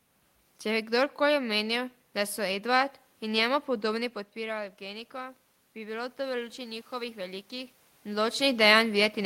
Če bi kdorkoli omenil, da so Edvard in njemu podobni podpirali evgeniko, bi bilo to v luči njihovih velikih in odločnih dejanj videti